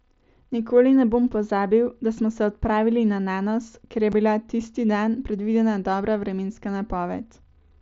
Nikoli ne bom pozabil, da smo se odpravili na Nanos, ker je bila tisti dan predvidena dobra vremenska napoved.